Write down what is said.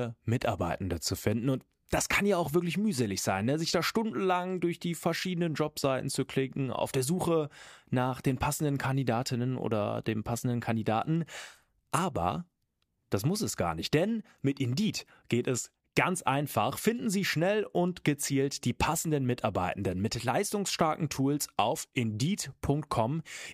Mitarbeitende zu finden und das kann ja auch wirklich mühselig sein, ne? sich da stundenlang durch die verschiedenen Jobseiten zu klicken, auf der Suche nach den passenden Kandidatinnen oder dem passenden Kandidaten. Aber das muss es gar nicht, denn mit Indeed geht es Ganz einfach finden Sie schnell und gezielt die passenden Mitarbeitenden mit leistungsstarken Tools auf Indeed.com.